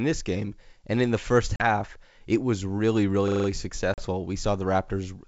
this game. And in the first half, it was really really successful. We saw the Raptors